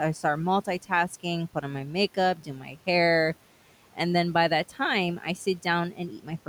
I start multitasking, put on my makeup, do my hair. And then by that time, I sit down and eat my